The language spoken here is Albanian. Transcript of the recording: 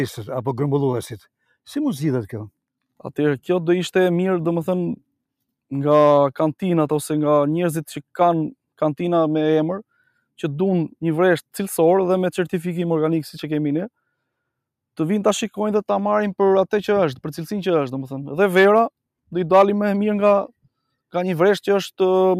apo grumbulluesit. Si mund zhidhet kjo? Atëherë, kjo do ishte mirë, do më thënë, nga kantinat ose nga njerëzit që kanë kantina me emër, që dun një të cilësor dhe me certifikim organik si që kemi ne, të vinë të shikojnë dhe të amarin për atë që është, për cilësin që është, do më thënë. Dhe vera, do i dalim me mirë nga ka një vresh që është uh,